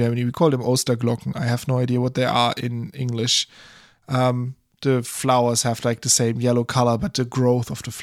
Germany. We call them Osterglocken. I have no idea what they are in English. Um, the flowers have like the same yellow color, but the growth of the